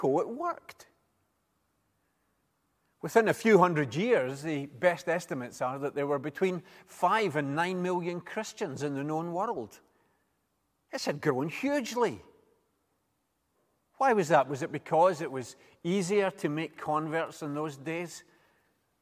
ho, it worked. Within a few hundred years, the best estimates are that there were between five and nine million Christians in the known world. This had grown hugely. Why was that? Was it because it was easier to make converts in those days?